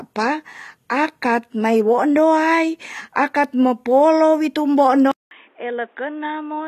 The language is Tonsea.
pa, akat maiwo endoai, akat mopolo witu emboono, elekena